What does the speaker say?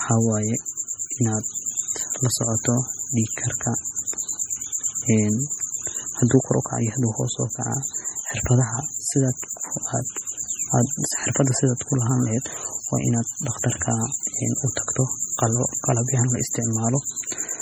waxa waye in ad lasocoto dhiig karka hadu kor ukoco ama hoos oo xirfadan sida kulahani lehed wa in ad daqtar utagto oo qalab loisticmalo